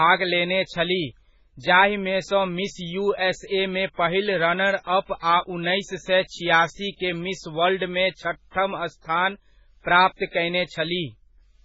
भाग लेने छलीह जाहिमेसँ मिस युएसए मे पहिल रनर अप आ उन्नैस सए छिआसी के मिस वर्ल्डमे छठम स्थान प्राप्त कयने छलीह।